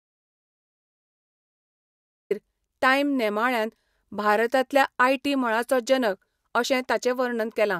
Time नेमाळ्यान 'भारतांतल्या IT मळाचो जनक' अशें ताचें वर्णन केलां.